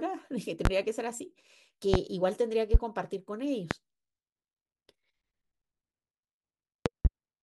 de que tendría que ser así, que igual tendría que compartir con ellos.